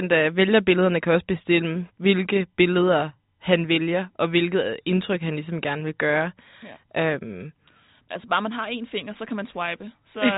der vælger billederne, kan også bestemme, hvilke billeder han vælger, og hvilket indtryk han ligesom gerne vil gøre. Ja. Øhm, Altså bare man har en finger, så kan man swipe. Så øh,